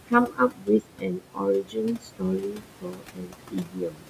come out with an origin story for an idiom